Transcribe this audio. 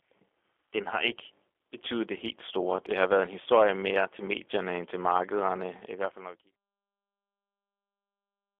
den har ikke betydet det helt store. Det har været en historie mere til medierne end til markederne, i hvert fald når vi kigger på markedsreaktionen sådan indtil videre.